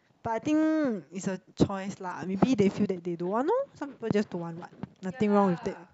but I think is a choice lah maybe they feel that they don't want lor some people just don't want what nothing wrong with it